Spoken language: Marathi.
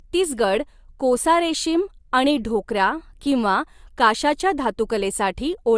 छत्तीसगड 'कोसा रेशीम' आणि 'ढोक्रा' किंवा 'काश्याच्या धातुकले'साठी